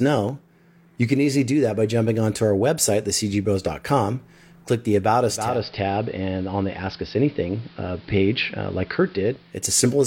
know. You can easily do that by jumping onto our website, thecgbros.com, click the About Us tab, and on the Ask Us Anything uh, page, uh, like Kurt did. It's as simple as